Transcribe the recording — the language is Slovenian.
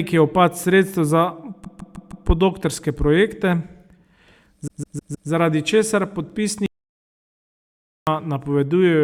je upad sredstev za podoktorske projekte, zaradi česar podpisniki napovedujejo